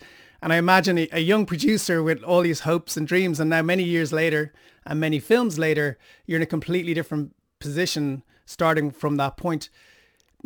And I imagine a young producer with all these hopes and dreams, and now many years later and many films later, you're in a completely different position starting from that point.